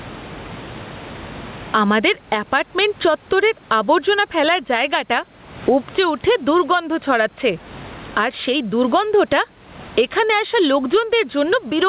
আমাদের অ্যাপার্টমেন্ট চত্বরের আবর্জনা ফেলার জায়গাটা উপচে উঠে দুর্গন্ধ ছড়াচ্ছে আর সেই দুর্গন্ধটা এখানে আসা লোকজনের জন্য